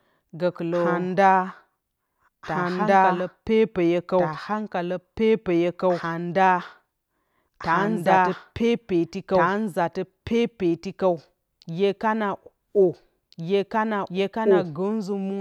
gəkulə anda ta hankalə pepeyə kakturnw anda ta nyatɨ pepeti kəw hye kana'o